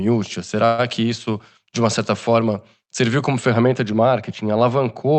Miúcha? Será que isso de uma certa forma, serviu como ferramenta de marketing, alavancou